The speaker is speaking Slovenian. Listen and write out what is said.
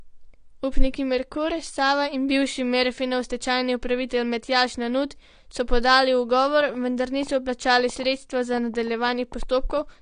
Upniki Merkur, Sava in bivši Merfinov stečajni upravitelj Matjaž Nanut so podali ugovor, vendar niso vplačali sredstev za nadaljevanje postopkov,